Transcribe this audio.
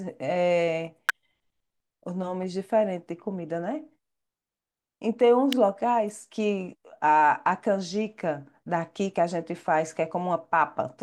é, os nomes diferentes de comida, né? E tem uns locais que a, a canjica daqui que a gente faz, que é como uma papa. Tu